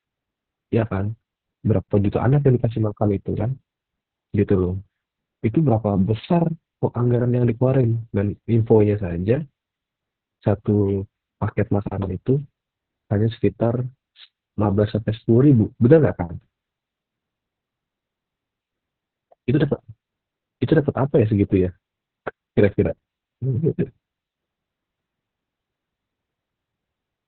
ya kan? Berapa juta anak yang dikasih makan itu kan? Gitu loh. Itu berapa besar kok anggaran yang dikeluarin dan infonya saja satu paket makanan itu hanya sekitar 15 sampai 10 ribu. Benar nggak kan? Itu dapat itu dapat apa ya segitu ya kira-kira?